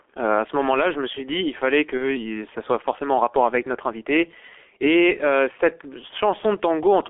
euh, à ce moment-là, je me suis dit il fallait que ça soit forcément en rapport avec notre invité. Et euh, cette chanson de tango, en tout